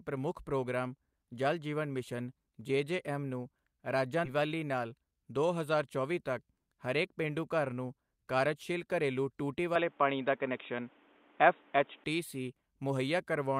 ਪ੍ਰਮੁੱਖ programme Jal Jeevan mission JJM ਨੂੰ ਰਾਜਾਂ ਭਾਈਵਾਲੀ ਨਾਲ ਦੋ ਹਜ਼ਾਰ ਚੌਵੀ ਤੱਕ ਹਰੇਕ ਪੇਂਡੂ ਘਰ ਨੂੰ ਕਾਰਜਸ਼ੀਲ ਘਰੇਲੂ ਟੂਟੀ ਵਾਲੇ ਪਾਣੀ ਦਾ ਕਨੈਕਸ਼ਨ ਐਫਐਚਟੀਸੀ ਮੁਹੱਈਆ ਕਰਾਉਣ